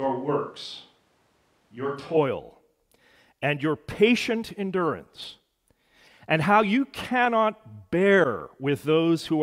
works, your toil, and your patient endurance and how you cannot bear with those who